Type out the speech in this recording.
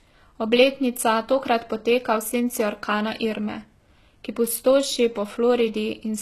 Obletnica tokrat poteka v senci orkana Irme, ki pustoši po Floridi in